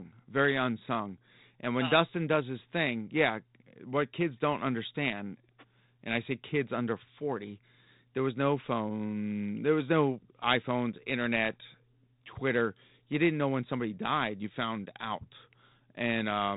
very unsung. And when Dustin does his thing, yeah, what kids don't understand, and I say kids under 40, there was no phone, there was no iPhones, internet, Twitter. You didn't know when somebody died, you found out. And um,